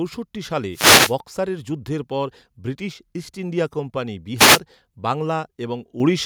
চৌষট্টি সালে বক্সারের যুদ্ধের পর, British East India company Bihar, Bangla এবং ওড়িশার